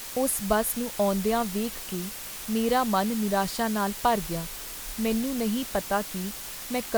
ਉਸ ਬੱਸ ਨੂੰ ਆਉਂਦੀਆਂ ਦੇਖ ਕੇ ਮੇਰਾ ਮਨ ਨਿਰਾਸ਼ਾ ਨਾਲ ਭਰ ਗਿਆ। ਮੈਨੂੰ ਨਹੀਂ ਪਤਾ ਕੀ ਮੈਂ